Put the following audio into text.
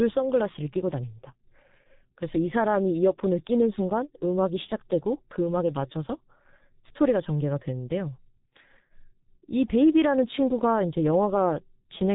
선글라스를 끼고 다닙니다. 그래서 이 사람이 이어폰을 끼는 순간 음악이 시작되고 그 음악에 맞춰서 스토리가 전개가 되는데요. 이 베이비라는 친구가 이제 영화가